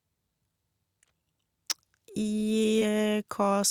i Hva